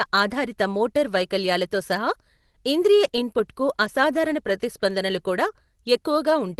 ఆధారిత మోటారు వైకల్యాలతో సహా ఇంద్రియ ఇన్పుట్కు అసాధారణ ప్రతిస్పందనలు కూడా ఎక్కువగా